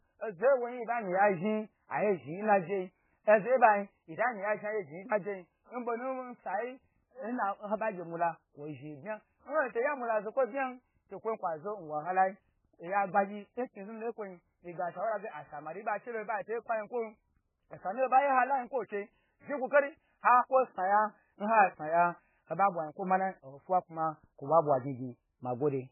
oza ya woyi yi ba mi ya zhni aye zhi yi najeyi, azaye ba yin yitami ya zhni aye zhni naje yin nbonu nba yi nha ba gye mula kwo zhni bma nhoito ya mula zokwo nbma kwon kwo zo n waka ai oya gbegyi nkni zhni ina ya kwo yi yi ga shaura a saman nba to kwa yin kwon osanu hoba yi hala yinkwo chei zhni kokari sna ya nha sna ya hoba bwa yinkwo manayi oho yuwa kuna kwo ba bwa gyn gyn magwode.